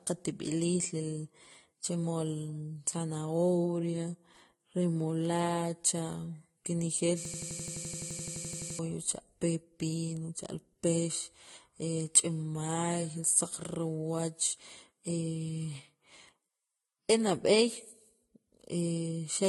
qatib'iliil che rimod li zanahoria, remolocha, kinejeel cha pepino cha, pex ch'imaay, saqriwach e nab'eey